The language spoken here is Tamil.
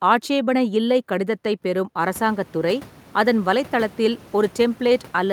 ஆட்சேபனை இல்லை கடிதத்தைப் பெறும் அரசாங்கத் துறை அதன் வலைத்தளத்தில் ஒரு டெம்ப்ளேட்